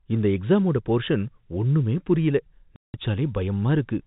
இந்த எக்ஸாமோட போர்ஷன் ஒன்னுமே புரியல, நினைச்சாலே பயமா இருக்கு.